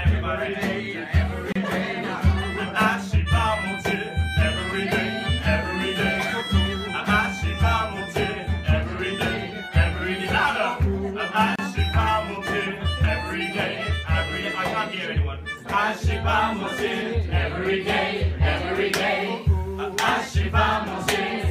I every day, every day, every day, every day, every day, every day, can hear anyone, I should follow to every day.